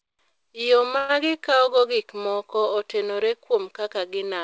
Yo ma gikawogo gik moko otenore kuom kaka ginano.